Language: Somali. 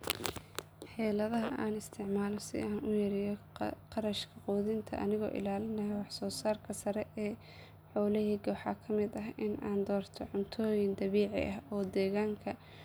Xeeladaha aan isticmaalo si aan u yareeyo kharashka quudinta anigoo ilaalinaya wax soo saarka sare ee xoolahayga waxaa ka mid ah in aan doorto cuntooyin dabiici ah oo deegaanka